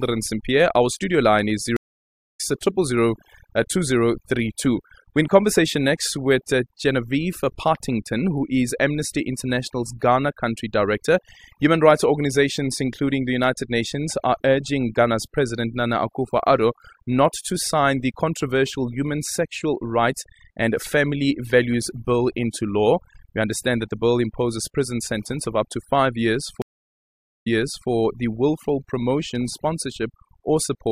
Sampear. Our studio line is 086 000 2032. Uh, We're in conversation next with uh, Genevieve Partington, who is Amnesty International's Ghana Country Director. Human rights organizations, including the United Nations, are urging Ghana's President Nana Akufo Addo not to sign the controversial Human Sexual Rights and Family Values Bill into law. We understand that the bill imposes prison sentence of up to five five years for the willful promotion, sponsorship, or support